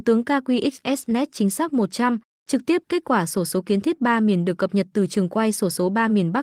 tướng KQXSNet chính xác 100, trực tiếp kết quả sổ số kiến thiết 3 miền được cập nhật từ trường quay sổ số 3 miền Bắc